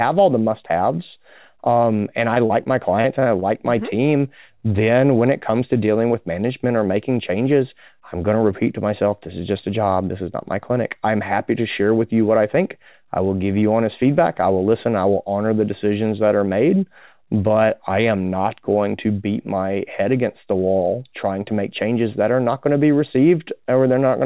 have all the must-haves, um, and I like my clients and I like my mm-hmm. team, then when it comes to dealing with management or making changes, I'm going to repeat to myself, this is just a job. This is not my clinic. I'm happy to share with you what I think. I will give you honest feedback. I will listen. I will honor the decisions that are made but I am not going to beat my head against the wall trying to make changes that are not going to be received or they're not going